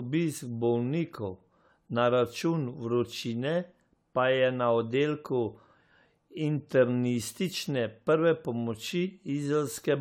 obisk bolnikov na račun vročine pa je na oddelku internistične prve pomoči izolske